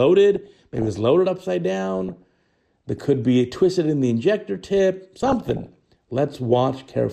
loaded. Maybe it was loaded upside down. There could be twisted in the injector tip, something. Let's watch